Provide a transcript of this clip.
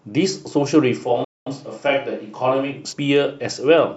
these social reforms affect the economic sphere as well